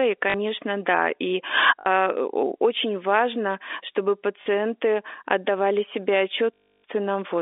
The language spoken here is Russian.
и, конечно, да. И э, очень важно, чтобы пациенты отдавали себе отчет собственном